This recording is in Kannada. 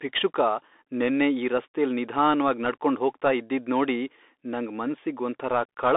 ಭಿಕ್ಷುಕ ನೆನ್ನೆ ಈ ರಸ್ತೆಲ್ ನಿಧಾನ್ವಾಗ್ ನಡ್ಕೊಂಡ್ ಹೋಗ್ತಾ ಇದ್ದಿದ್ದ್ ನೋಡಿ ನಂಗ್ ಮನ್ಸಿಗ್ ಒಂಥರ